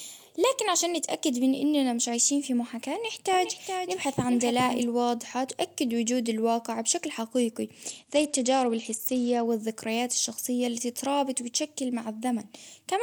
لكن عشان نتأكد من أننا مش عايشين في محاكاة، نحتاج نبحث عن دلائل واضحة تأكد وجود الواقع بشكل حقيقي، زي التجارب الحسية، والزكريات الشخصية اللي تترابط وتشكل مع الزمن،